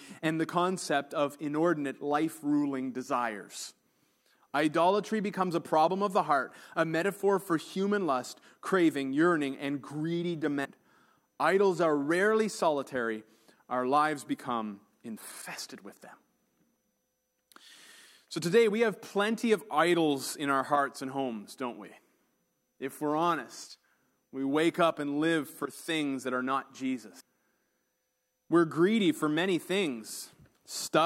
and the concept of inordinate life ruling desires. Idolatry becomes a problem of the heart, a metaphor for human lust, craving, yearning, and greedy demand. Idols are rarely solitary, our lives become infested with them. So today we have plenty of idols in our hearts and homes, don't we? If we're honest, we wake up and live for things that are not Jesus. We're greedy for many things stuff,